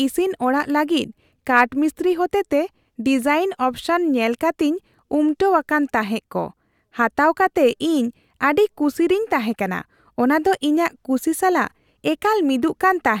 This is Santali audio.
ᱤᱥᱤᱱ ᱚᱲᱟᱜ ᱞᱟᱹᱜᱤᱫ ᱠᱟᱴᱼᱢᱤᱥᱛᱨᱤ ᱦᱚᱛᱮᱛᱮ ᱰᱤᱡᱟᱭᱤᱱ ᱚᱯᱥᱚᱱ ᱧᱮᱞ ᱠᱟᱛᱮᱧ ᱩᱢᱴᱟᱹᱣ ᱟᱠᱟᱱ ᱛᱟᱦᱮᱸᱜ ᱾ ᱠᱚ ᱦᱟᱛᱟᱣ ᱠᱟᱛᱮ ᱤᱧ ᱟᱹᱰᱤ ᱠᱩᱥᱤᱨᱮᱧ ᱛᱟᱦᱮᱸ ᱠᱟᱱᱟ ᱾ ᱚᱱᱟᱫᱚ ᱤᱧᱟᱹᱜ ᱠᱩᱥᱤ ᱥᱟᱞᱟᱜ ᱮᱠᱟᱞ ᱢᱤᱫᱩᱜ ᱠᱟᱱ